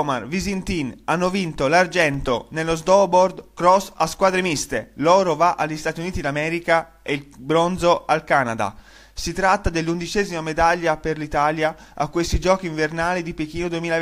Omar Visintin hanno vinto l'argento nello snowboard cross a squadre miste. L'oro va agli Stati Uniti d'America e il bronzo al Canada. Si tratta dell'undicesima medaglia per l'Italia a questi giochi invernali di Pechino